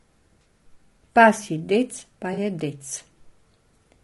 Pasji dec pa je dec.